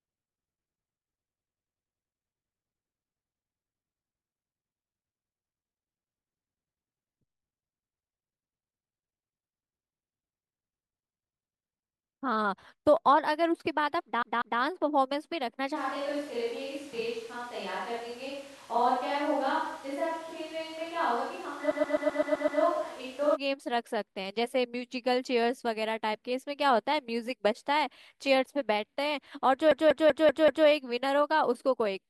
हाँ तो और अगर उसके बाद आप डांस परफॉर्मेंस भी रखना चाहते हैं तो इसके लिए भी एक स्टेज हम तैयार कर देंगे और क्या होगा जैसे आप खेल वेल में क्या होगा कि हम लोग इंडोर गेम्स रख सकते हैं जैसे म्यूजिकल चेयर्स वगैरह टाइप के इसमें क्या होता है म्यूजिक बजता है चेयर्स पे बैठते हैं और जो एक विनर होगा उसको कोई एक